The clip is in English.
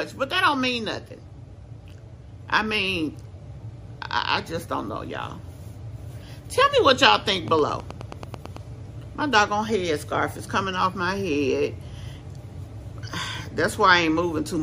but that don't mean nothing. I mean, I, I just don't know, y'all. Tell me what y'all think below. My doggone head scarf is coming off my head. That's why I ain't moving too